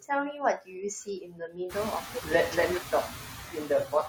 tell me what do you see in the middle of the picture